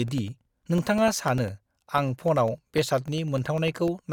दि नोंथाङा सानो आं फ'नाव बेसादनि मोनथावनाखौ